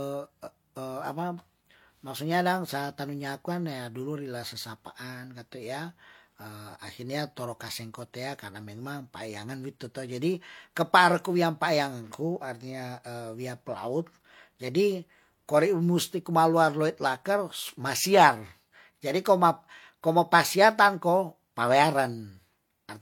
apa maksudnya dang sa tanu nyaku kan ya dulu rila sesapaan katu ya, akhirnya tolokaseng kote ya karna memang payangan witu to, jadi kepar ku ya payangku artinya wiya pelaut jadi koreu musti kumaluar laker masiar, jadi ko ma- ko mo pasiar tan ko, pawearan